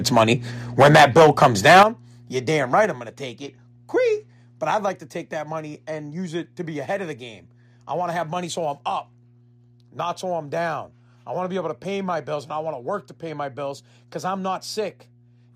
money when that bill comes down. You're damn right I'm going to take it. But I'd like to take that money and use it to be ahead of the game. I want to have money so I'm up not so I'm down. I want to be able to pay my bills and I want to work to pay my bills because I'm not sick.